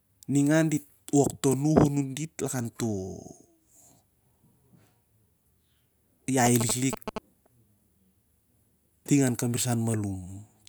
ningan dit wok tok nuh nun dit lakan toh iahi liklik ting kamrisan malum,